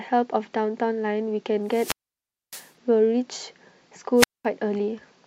help of downtown line we can we'll reach school quite early